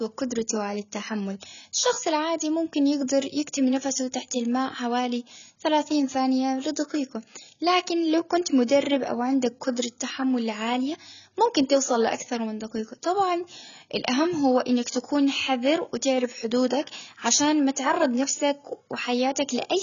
وقدرته على التحمل، الشخص العادي ممكن يقدر يكتم نفسه تحت الماء حوالي ثلاثين ثانية لدقيقة، لكن لو كنت مدرب أو عندك قدرة تحمل عالية ممكن توصل لأكثر من دقيقة، طبعا الأهم هو إنك تكون حذر وتعرف حدودك، عشان ما تعرض نفسك وحياتك لأي